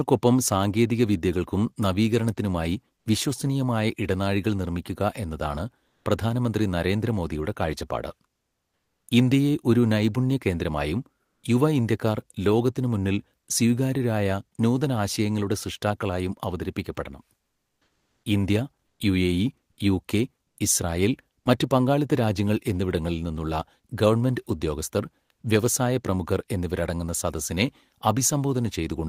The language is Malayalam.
സാങ്കേതികവിദ്യകൾക്കും നവീകരണത്തിനുമായി വിശ്വസനീയമായ ഇടനാഴികൾ നിർമ്മിക്കുക എന്നതാണ് പ്രധാനമന്ത്രി നരേന്ദ്ര മോദിയുടെ കാഴ്ചപ്പാട്. ഇന്ത്യയെ ഒരു നൈപുണ്യ കേന്ദ്രമായും യുവ ഇന്ത്യക്കാർ ലോകത്തിന് മുന്നിൽ സ്വീകാര്യരായ നൂതനാശയങ്ങളുടെ സൃഷ്ടാക്കളായും അവതരിപ്പിക്കപ്പെടണം. ഇന്ത്യ, യുഎഇ, യുകെ, ഇസ്രായേൽ, മറ്റ് പങ്കാളിത്ത രാജ്യങ്ങൾ എന്നിവിടങ്ങളിൽ നിന്നുള്ള ഗവണ്മെന്റ് ഉദ്യോഗസ്ഥർ , വ്യവസായ പ്രമുഖർ എന്നിവരടങ്ങുന്ന സദസ്സിനെ അഭിസംബോധന ചെയ്തുകൊണ്ട്